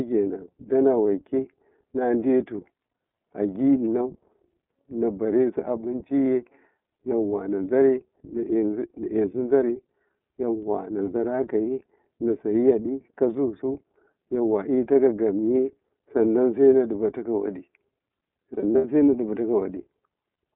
shiken danawake nadeto agino nabarasu abicaye yauwa nazare na esuzare yawa nazarakaye nazai ya ɗi kazusu yawa intakagaye sanan sai naɗibataka wadi sanan sai nadibataka waɗi